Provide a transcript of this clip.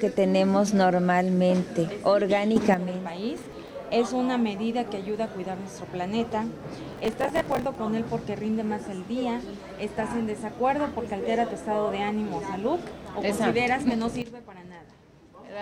que tenemos normalmente, orgánicamente es una medida que ayuda a cuidar nuestro planeta. ¿Estás de acuerdo con él porque rinde más el día? ¿Estás en desacuerdo porque altera tu estado de ánimo salud? ¿O consideras que no sirve para nada? La